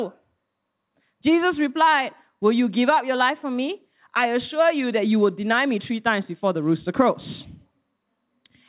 Jesus replied, Will you give up your life for me? I assure you that you will deny me three times before the rooster crows.